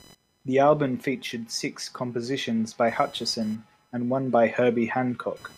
The album features six compositions by Hutcherson, and one by Herbie Hancock,